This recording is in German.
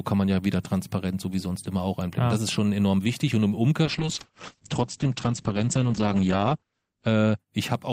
kann man ja wieder transparent, so wie sonst immer, auch einblenden. Ah. Das ist schon enorm wichtig und im Umkehrschluss trotzdem transparent sein und sagen, ja, äh, ich habe